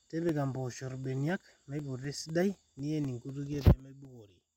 tipika impoosho irbeniak meiputa esidai nien inkutukie pee meibukori